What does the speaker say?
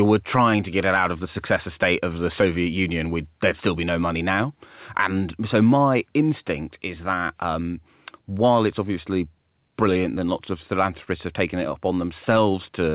were trying to get it out of the successor state of the Soviet Union, we'd, there'd still be no money now. And so my instinct is that um, while it's obviously brilliant then lots of philanthropists have taken it up on themselves to